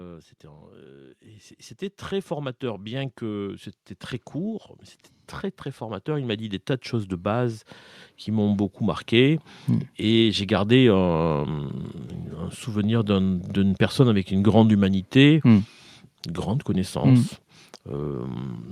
euh, c'était très formateur bien que c'était très court, mais c'était très très formateur. Il m'a dit des tas de choses de base qui m'ont beaucoup marqué. Mm. Et j'ai gardé un, souvenir d'une personne avec une grande humanité, mm. une grande connaissance. Mm. Euh,